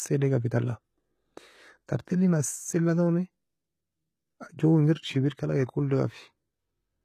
dega fe tala Ter talei nassie la toni joe engir shibir ka alag ekol dafiy.